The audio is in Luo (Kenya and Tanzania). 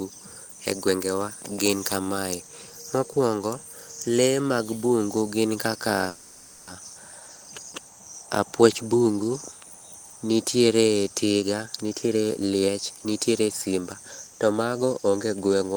gin kama. Mokuongo, lee mag bungu gin kaka apwoch bungu, nitiere tiga, nitiere liech nitiere simba. To mago onge egweng'wa.